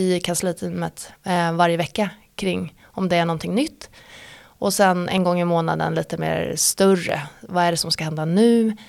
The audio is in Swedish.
i kansliteamet eh, varje vecka kring om det är någonting nytt. Och sen en gång i månaden lite mer större, vad är det som ska hända nu?